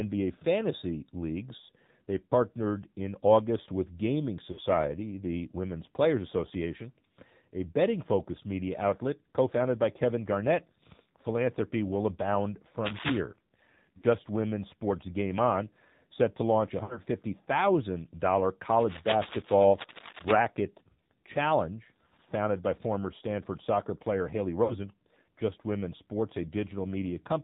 Fantasy Leagues. They partnered in August with Gaming Society, the Women's Players Association, a betting focused media outlet co founded by Kevin Garnett. Philanthropy will abound from here. Just Women's Sports Game On set to launch a $150,000 college basketball bracket challenge founded by former Stanford soccer player Haley Rosen. Just Women Sports, a digital media company